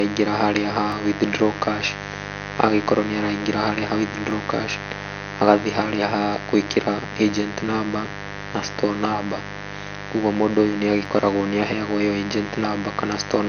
araingĩra harĩa ha withdraw cash, agĩkorwo nĩ araingĩra harĩa ha withdraw cash, agathiĩ harĩa ha gwĩkĩra agent number na store number koguo mũndũ ũyũ nĩ agĩkoragwo nĩ aheagwo ĩyo agent number kana store